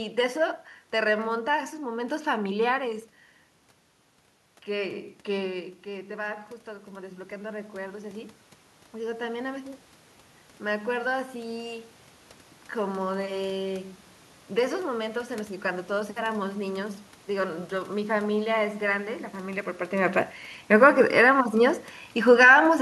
de eso te remonta a esos momentos familiares. que, que, que te va justo como desbloqueando recuerdos y así. Digo, también a veces me acuerdo así como de, de esos momentos en los que cuando todos éramos niños, digo, yo, mi familia es grande, la familia por parte de mi papá, me acuerdo que éramos niños y jugábamos